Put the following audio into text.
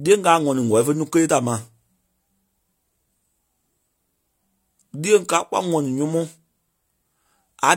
Lîyaŋ káa a ŋɔni wɛli fé núu kélee ta ma. Lîyaŋ káa kpɔ́ a ŋɔni nyɔmɔɔ. A